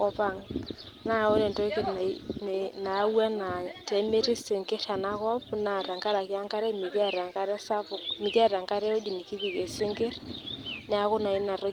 kop ang' naa ore entoki nayawua ena pee metii isinkirr ena kop naa tenkaraki enk'are, mikiata enk'are Sapuk, mikiata enk'are ewueji nikipikie esinkirr neaku naa Ina toki